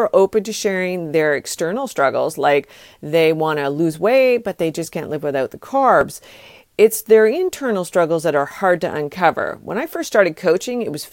are open to sharing their external struggles, like they want to lose weight, but they just can't live without the carbs. It's their internal struggles that are hard to uncover. When I first started coaching, it was